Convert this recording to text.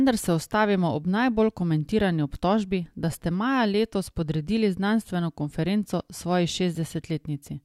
vendar se ustavimo ob najbolj komentirani obtožbi, da ste maja letos podredili znanstveno konferenco svoji šestdesetletnici.